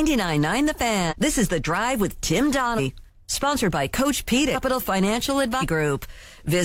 99.9 The Fan. This is The Drive with Tim Donnelly, sponsored by Coach Pete Capital Financial Advisory Group. Visit